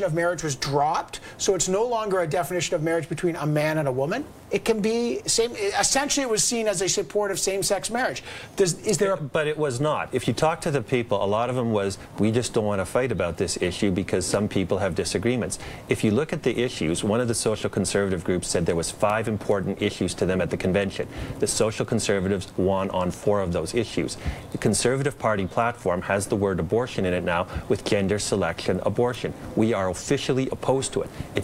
of marriage was dropped. So it's no longer a definition of marriage between a man and a woman it can be same. Essentially, it was seen as a support of same-sex marriage. Does, is there? A... but it was not. If you talk to the people, a lot of them was, we just don't want to fight about this issue because some people have disagreements. If you look at the issues, one of the social conservative groups said there was five important issues to them at the convention. The social conservatives won on four of those issues. The Conservative Party platform has the word abortion in it now with gender selection abortion. We are officially opposed to it. It's